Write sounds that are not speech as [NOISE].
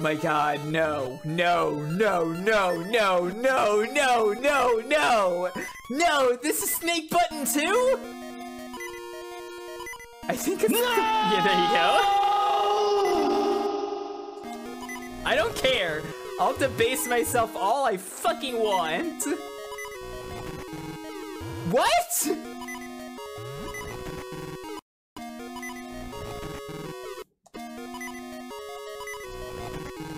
my god, no, no, no, no, no, no, no, no, no! No, this is Snake Button too? I think it's- no! [LAUGHS] Yeah, there you go. I don't care. I'll debase myself all I fucking want. What?